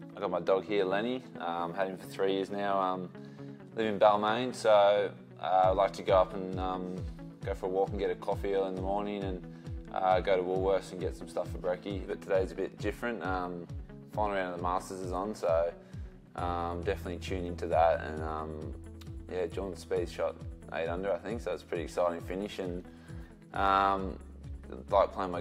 I got my dog here, Lenny. Um, had him for three years now. Um, live in Balmain, so uh, I like to go up and um, go for a walk and get a coffee early in the morning, and uh, go to Woolworths and get some stuff for brekkie. But today's a bit different. Um, final round of the Masters is on, so um, definitely tune into that. And um, yeah, Jordan Spieth shot eight under, I think, so it's a pretty exciting finish. And um, like playing my